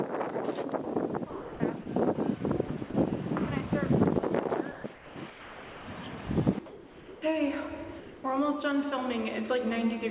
Hey, we're almost done filming. It's like 90